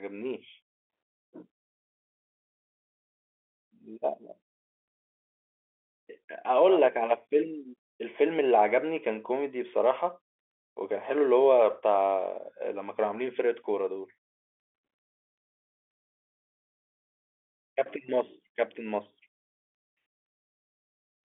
عجبنيش لا اقول لك على فيلم الفيلم اللي عجبني كان كوميدي بصراحه وكان حلو اللي هو بتاع لما كانوا عاملين فرقه كوره دول كابتن مصر كابتن مصر